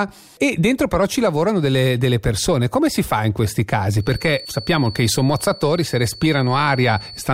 e dentro però ci lavorano delle, delle persone. Come si fa in questi casi? Perché sappiamo che i sommozzatori se respirano aria e stanno